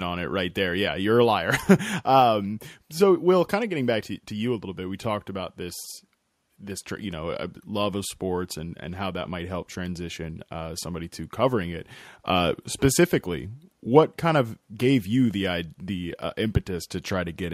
on it right there. Yeah, you're a liar. um, so, Will, kind of getting back to, to you a little bit, we talked about this this you know uh, love of sports and and how that might help transition uh, somebody to covering it uh, specifically what kind of gave you the the uh, impetus to try to get